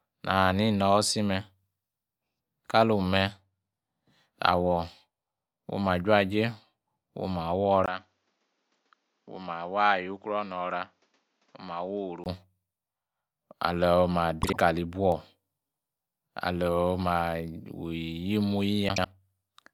ha ha ni nosi me kalung me awor woma juajei woma wuora. Woma waa yuukroor nor ora, woma wo oru alor oma dei ka li buor. Aloo ma iyimuyi ya.